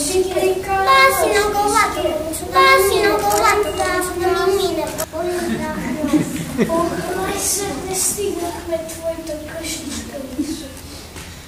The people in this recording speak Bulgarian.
си приказваш, Риске? Баси на главата, комичо да ми мине. Болен зад носи, болен зад носи. Ох, майса, не стигнахме твой